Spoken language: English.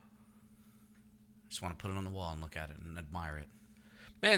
Just want to put it on the wall and look at it and admire it. Man,